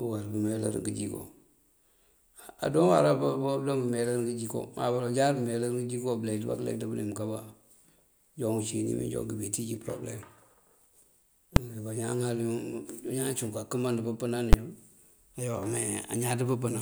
Bukal pëmeyëlër ngëjiko, á adoon wará pá bëmeyëlër ngëjiko. Má baloŋ jáaţ bëmeyëlër ngëjiko bëleenţ bá këleenţ bënim kabá, joon nicí inim injoonk ibí ţíiji përobëlem. Yul yí bañaan ŋal ruŋ, yul yí bañaan cúun kakëmand pëpënan yul yoo. Me añaţ pëpënan